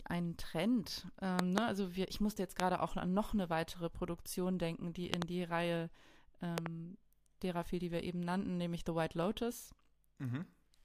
ein Trend. Ähm, ne? Also wir, ich musste jetzt gerade auch an noch eine weitere Produktion denken, die in die Reihe ähm, derer vier, die wir eben nannten, nämlich The White Lotus, mhm.